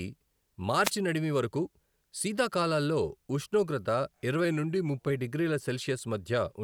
మార్చి నడిమి వరకు శీతాకాలాల్లో ఉష్ణోగ్రత ఇరవై నుండి ముప్పై డిగ్రీల సెల్సియస్ మధ్య